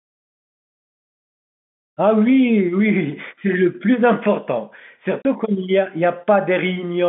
Ah oui, oui, oui, c'est le plus important. Surtout qu'il n'y a, il y a pas des réunions